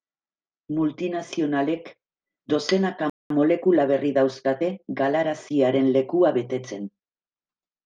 Multinazionalek dozenaka molekula berri dauzkate galaraziaren lekua betetzen.